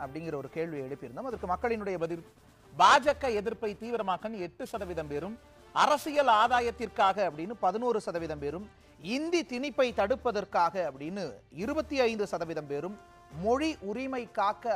அப்படிங்கிற ஒரு கேள்வி எழுப்பியிருந்தோம் அதற்கு மக்களினுடைய பதில் பாஜக எதிர்ப்பை தீவிரமாக எட்டு சதவீதம் பேரும் அரசியல் ஆதாயத்திற்காக அப்படின்னு பதினோரு சதவீதம் பேரும் இந்தி திணிப்பை தடுப்பதற்காக அப்படின்னு இருபத்தி ஐந்து சதவீதம் பேரும் மொழி உரிமை காக்க